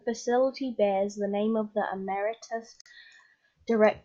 facility bears the name of the emeritus director